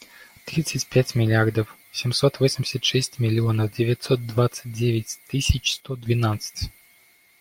Тридцать пять миллиардов семьсот восемьдесят шесть миллионов девятьсот двадцать девять тысяч сто двенадцать.